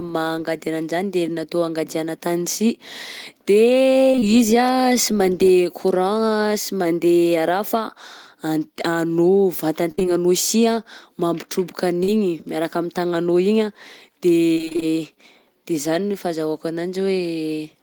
am'maha-angady ananjy zany de natao angadiana tagny si, de izy anh sy mandeha courant-gna, si mandeha araha fa an- anao vatan-tegnanao si a mampitroboka an'igny miaraka am'tagnanao igny anh, de de zany ny fahazahoako ananjy hoe